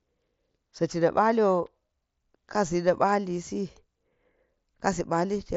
za̱ta̱ni palliwo kazi na̱ pa̱llisi ḵazi pa̱llisi ten